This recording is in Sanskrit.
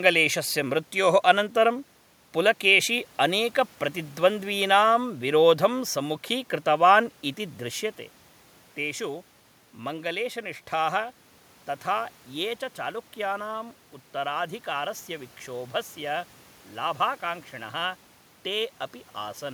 मङ्गलेशस्य मृत्योः अनन्तरं, पुलकेशी अनेकप्रतिद्वन्द्वीनां विरोधं सम्मुखीकृतवान् इति दृश्यते, तेषु मङ्गलेशनिष्ठाः, तथा ये च चालुक्यानाम् उत्तराधिकारस्य विक्षोभस्य लाभाकाङ्क्षिणः ते अपि आसन्।